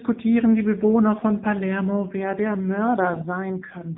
diskutieren die Bewohner von Palermo, wer der Mörder sein könnte.